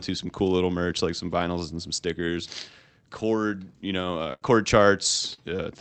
to some cool little merch like some vinyls and some stickers, chord you know uh, chord charts, uh,